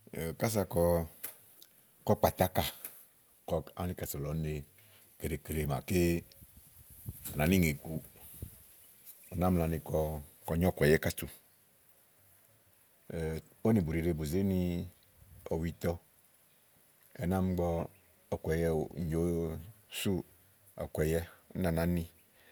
kása kɔ, kɔ̀ kpatà ákà kɔ ánìkatù lɔ ɔ̀ ne keɖe keɖe màaké fènìà níìnyìku, à náa nyo ɔ̀kɔ̀yɛ íkàtù. ówò nì bùɖìɖe bù zé ni ɔwitɔ ɛnɛ́ àámi ígbɔ ɔ̀kɔ̀yɛ nyòo súù, ɔ̀kɔ̀yɛ úni à nàá ni